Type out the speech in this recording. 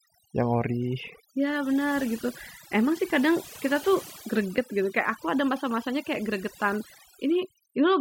yang ori ya benar gitu emang sih kadang kita tuh greget gitu kayak aku ada masa-masanya kayak gregetan ini ini lo